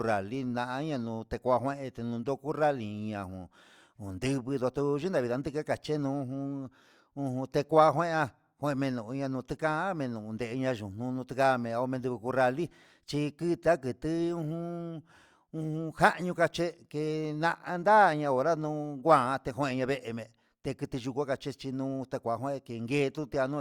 corral ndendaña no'o kua njuen ndunduku morral liliajun un dingui ndoto ndidindanguida ngache nuu uno tekuaja eha nguemeno ña nuu tekan meno yenanu yununu ndame ngo corral vichí chi kuta kutuu ujun ujun kaño cachí cheke nanda'a ña'a hora nuu ngua'a atiguen ndeme'e, tekitukuka yaka checheno'o ndekuan ngue denkué tuti'a yandoje